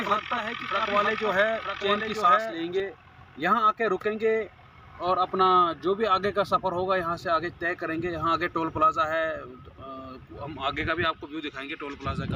तक लगता है कि काफ़ी हद तक ट्रक वाले जो है चैन की सांस लेंगे यहाँ आके रुकेंगे और अपना जो भी आगे का सफ़र होगा यहाँ से आगे तय करेंगे यहाँ आगे टोल प्लाज़ा है तो हम आगे का भी आपको व्यू दिखाएंगे टोल प्लाज़ा